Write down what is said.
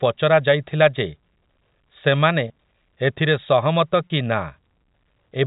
ପଚରାଯାଇଥିଲା ଯେ ସେମାନେ ଏଥିରେ ସହମତ କି ନା